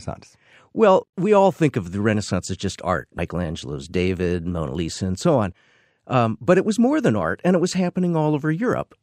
Renaissance? Well, we all think of the Renaissance as just art Michelangelo's David, Mona Lisa, and so on. Um, but it was more than art, and it was happening all over Europe.